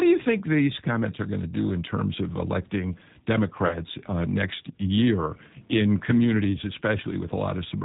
do you think these comments are going to do in terms of electing Democrats uh, next year in communities, especially with a lot of